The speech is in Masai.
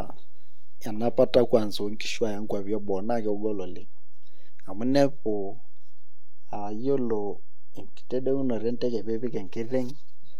enapata oonkishu aya inkwapi eboo naa kegol oleng' amu iyiolo enkitadounoto enteke pee ipik enkiteng'